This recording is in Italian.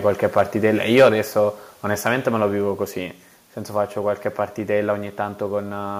qualche partitella. Io adesso onestamente me lo vivo così, nel senso faccio qualche partitella ogni tanto con,